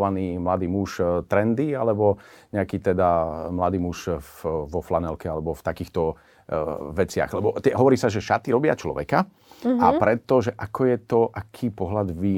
mladý muž e, trendy, alebo nejaký teda mladý muž v, vo flanelke, alebo v takýchto uh, veciach. Lebo tie, hovorí sa, že šaty robia človeka. Uh-huh. A mhm. preto, že ako je to, aký pohľad vy